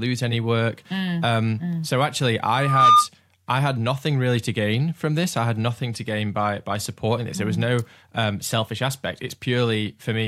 lose any work. Mm, um, mm. So actually, I had I had nothing really to gain from this. I had nothing to gain by by supporting this. Mm. There was mm. no um, selfish aspect. It's purely for me